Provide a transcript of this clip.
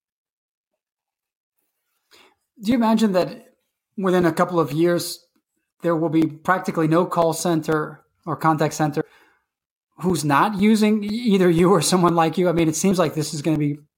Do you imagine that within a couple of years, there will be practically no call center or contact center who's not using either you or someone like you? I mean, it seems like this is going to be